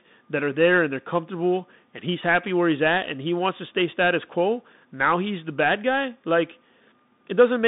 that are there and they're comfortable, and he's happy where he's at, and he wants to stay status quo. Now he's the bad guy. Like it doesn't